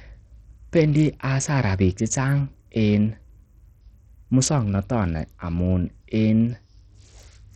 bendi hasara biik che chang en muswoknatoni amun en